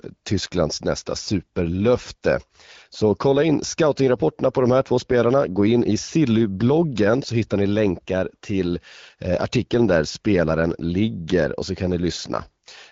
Tysklands nästa superlöfte. Så kolla in scoutingrapporterna på de här två spelarna. Gå in i Silly-bloggen så hittar ni länkar till eh, artikeln där spelaren ligger och så kan ni lyssna.